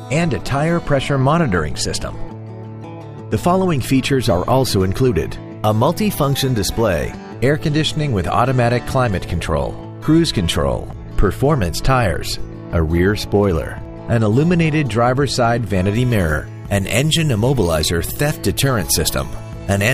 and a tire pressure monitoring system. The following features are also included. A multifunction display air conditioning with automatic climate control, cruise control, performance tires, a rear spoiler, an illuminated driver's side vanity mirror, an engine immobilizer theft deterrent system, an